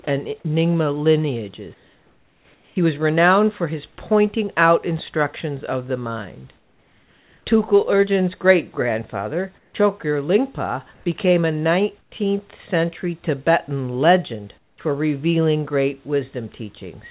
and Nyingma lineages. He was renowned for his pointing out instructions of the mind. Tulku Urgyen's great grandfather, Chogyur Lingpa, became a 19th century Tibetan legend for revealing great wisdom teachings.